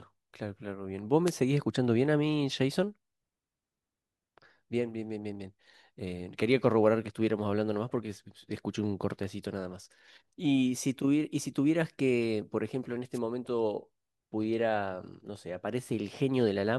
claro, claro, bien. ¿Vos me seguís escuchando bien a mí, Jason? Bien, bien, bien, bien, bien. Eh, quería corroborar que estuviéramos hablando nomás porque es- escuché un cortecito nada más. Y si tuvi- y si tuvieras que, por ejemplo, en este momento pudiera, no sé, aparece el genio de la